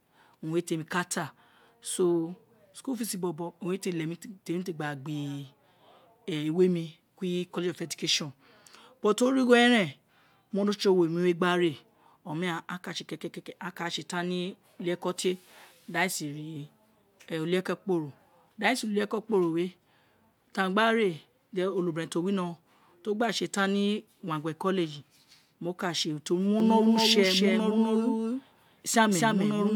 urun we ti emi kata so, school fees bobo, owun ee leghe ti mee te gba iroe mi ni college of education, but ni origho erenmo no so wo nuloe gba re oma ghan a ka se kekeke aka se tan ni ulieko diaghan ee si wo ulieko kporo we ti aghan gbaire then onobiron ti o wo ti o gba se tan ni ulongue college, mo ka se urun tori ni no ri